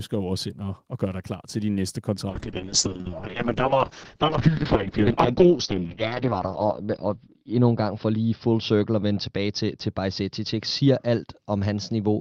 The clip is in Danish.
skal jo også ind og, og gøre dig klar til din næste kontrakt et andet sted, og jamen, der var, der var hygge på Anfield, men, og men, god stemning. Ja, det var der, og, og endnu en gang for lige full circle og vende tilbage til, til Bajsetic, siger alt om hans niveau